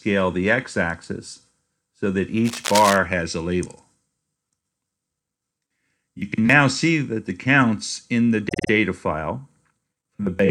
the x-axis so that each bar has a label. You can now see that the counts in the data file from the Bay